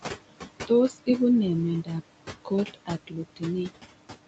Tos ibu ne myondab Cold agglutinin?